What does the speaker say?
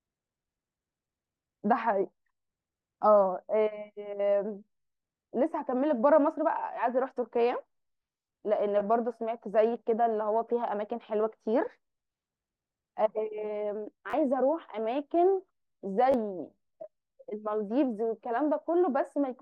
ده حقيقي اه آه، لسه هكملك بره مصر بقى عايزه اروح تركيا لان برضو سمعت زيك كده اللي هو فيها اماكن حلوه كتير آم، عايزه اروح اماكن زي المالديفز والكلام ده كله بس ما